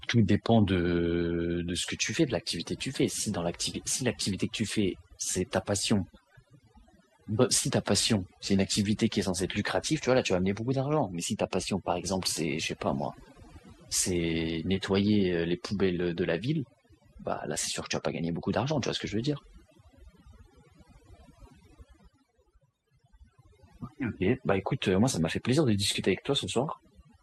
tout dépend de, de ce que tu fais, de l'activité que tu fais. Si dans l'activité, si l'activité que tu fais, c'est ta passion, Bah, si ta passion, c'est une activité qui est censée être lucrative, tu vois, là, tu vas amener beaucoup d'argent. Mais si ta passion, par exemple, c'est, je sais pas moi, c'est nettoyer euh, les poubelles de la ville, bah là, c'est sûr que tu vas pas gagner beaucoup d'argent, tu vois ce que je veux dire? Ok, ok. Bah écoute, euh, moi, ça m'a fait plaisir de discuter avec toi ce soir.